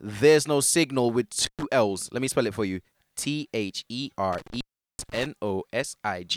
there's no signal with two L's. Let me spell it for you. T H E R N O S I